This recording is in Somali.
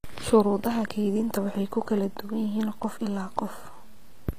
Shuruudaha kaydinta way ku kala duwan yihiin qof ilaa qof.